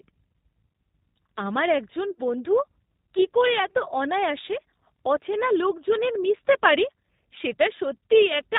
আমার একজন বন্ধু কি করে এত অনায়াসে অচেনা লোকজনের মিশতে পারে, সেটা সত্যিই একটা